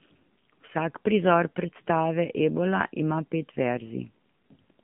Vsak prizor predstave Ebola ima pet verzij.